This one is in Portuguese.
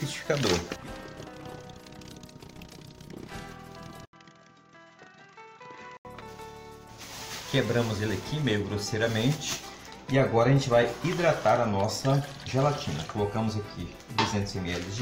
liquidificador. Quebramos ele aqui meio grosseiramente. E agora a gente vai hidratar a nossa gelatina. Colocamos aqui 200 ml de